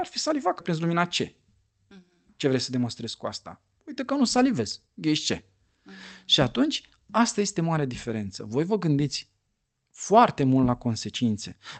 ar fi salivat când prins lumina, ce? Ce vrei să demonstrezi cu asta? Uite că nu salivez. Ghiși ce? Uh-huh. Și atunci, asta este mare diferență. Voi vă gândiți foarte mult la consecințe.